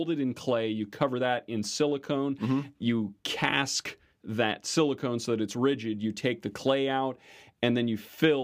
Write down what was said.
it in clay, you cover that in silicone, mm-hmm. you cask that silicone so that it's rigid, you take the clay out, and then you fill